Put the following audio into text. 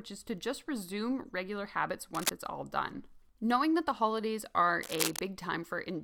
which is to just resume regular habits once it's all done. Knowing that the holidays are a big time for